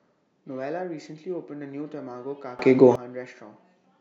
Novella recently opened A New Tamago Kake Gohan Restaurant